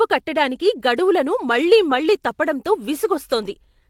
కట్టటానికి గడువులను మళ్ళీ మళ్ళీ తప్పడంతో విసుగొస్తోంది,